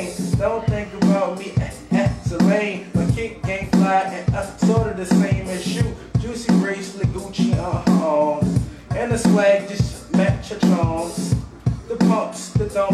Don't think about me, it's a lane kick game fly and I sorta the same as you. Juicy bracelet, Gucci on uh-huh. her and the swag just match your charms. The pumps, the dumps,